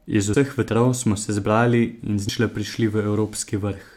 Iz vseh vetrov smo se zbrali in z ničle prišli v evropski vrh.